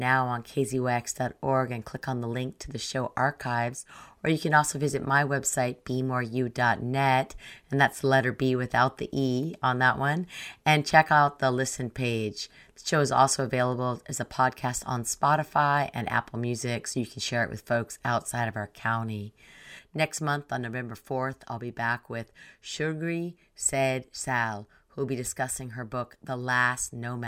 Now on kzyx.org and click on the link to the show archives. Or you can also visit my website, bemoreu.net, and that's the letter B without the E on that one, and check out the listen page. The show is also available as a podcast on Spotify and Apple Music, so you can share it with folks outside of our county. Next month on November 4th, I'll be back with Shugri Said Salh, who'll be discussing her book, The Last